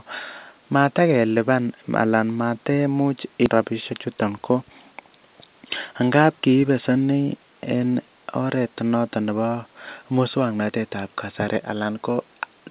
matageliban anan matemuch rabisiek chutet ko angap kobesen en oret ne noton nebo musuaknotetab kasari anan ko